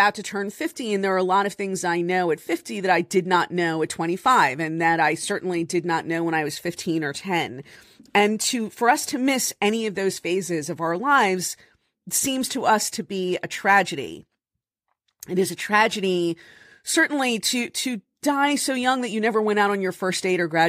about to turn 50, and there are a lot of things I know at 50 that I did not know at 25, and that I certainly did not know when I was 15 or 10. And to for us to miss any of those phases of our lives seems to us to be a tragedy. It is a tragedy, certainly to to die so young that you never went out on your first date or